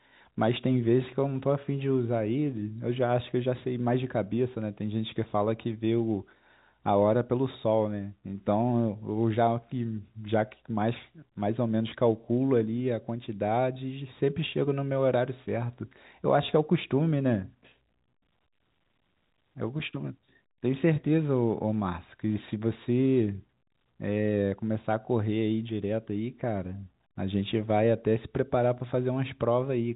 Mas tem vezes que eu não tô afim de usar ele, eu já acho que eu já sei mais de cabeça, né? Tem gente que fala que vê o a hora é pelo sol, né? Então, eu eu já que já que mais mais ou menos calculo ali a quantidade, e sempre chego no meu horário certo. Eu acho que é o costume, né? É o costume. Tenho certeza, ô, ô Márcio, que se você eh, começar a correr aí direto aí, cara, a gente vai até se preparar para fazer umas provas aí,